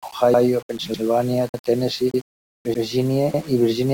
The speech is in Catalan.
Ohio, Pennsilvània, Tennessee, Virgínia i Virgínia